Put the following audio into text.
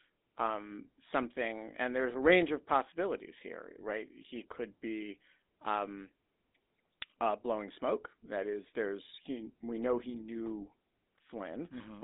um, something? And there's a range of possibilities here, right? He could be um, uh, blowing smoke. That is, there's he. We know he knew Flynn, mm-hmm.